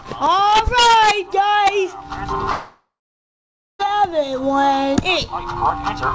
Alright guys! 3171 eight!